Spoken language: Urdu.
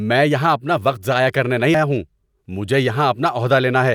میں یہاں اپنا وقت ضائع کرنے نہیں آیا ہوں! مجھے یہاں اپنا عہدہ لینا ہے۔